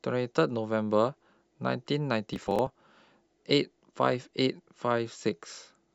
twenty Third November nineteen ninety four eight five eight five six